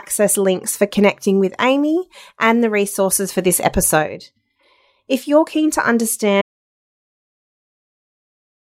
access links for connecting with Aimee and the resources for this episode. If you're keen to understand